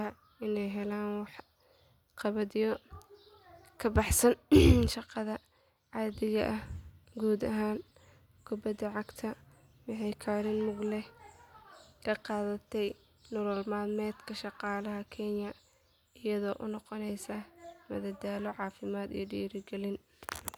inay helaan waxqabadyo ka baxsan shaqada caadiga ah guud ahaan kubadda cagta waxay kaalin mug leh ka qaadatay nolol maalmeedka shaqaalaha kenya iyadoo u noqonaysa madadaalo caafimaad iyo dhiirigelin.